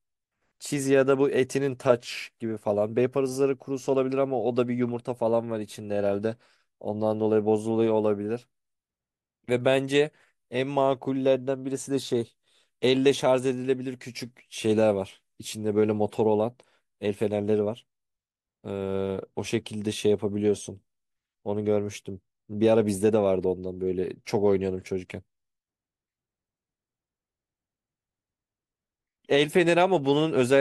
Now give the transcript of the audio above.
Cheese ya da bu etinin taç gibi falan. Bey parızları kurusu olabilir ama o da bir yumurta falan var içinde herhalde. Ondan dolayı bozuluyor olabilir. Ve bence en makullerden birisi de şey elle şarj edilebilir küçük şeyler var. İçinde böyle motor olan el fenerleri var. Ee, o şekilde şey yapabiliyorsun. Onu görmüştüm. Bir ara bizde de vardı ondan böyle çok oynuyordum çocukken. El feneri ama bunun özelliği